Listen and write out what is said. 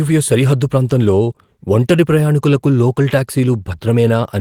సరిహద్దు ప్రాంతంలో ఒంటరి ప్రయాణికులకు లోకల్ టాక్సీలు భద్రమేనా